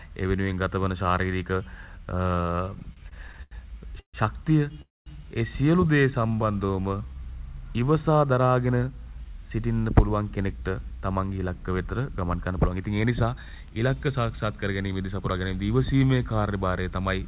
වෙනුවෙන් ගත වන ශාරීරික ශක්තිය ඒ සියලු දේ සම්බන්ධවම ඉවසා දරාගෙන සිටින්න පුළුවන් කෙනෙක්ට තමන්ගේ ඉලක්ක වෙතට ගමන් කරන්න පුළුවන්. ඉතින් ඒ නිසා ඉලක්ක සාක්ෂාත් කරගැනීමේදී සපුරා ගැනීමේදී ඉවසීමේ කාර්යභාරය තමයි